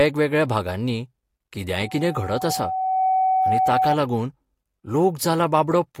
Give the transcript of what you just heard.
वेगवेगळ्या भागांनी कित्यायकितें घडत आसा आनी ताका लागून लोक जाला बाबडो